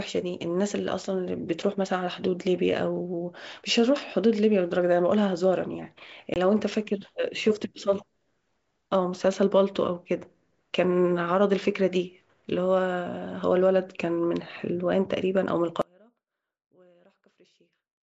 الوحشة دي الناس اللي أصلا اللي بتروح مثلا على حدود ليبيا أو مش هنروح حدود ليبيا بالدرجة دي أنا بقولها هزارا يعني لو أنت فاكر شفت بصل- أو مسلسل بالطو أو كده كان عرض الفكرة دي اللي هو هو الولد كان من حلوان تقريبا أو من القاهرة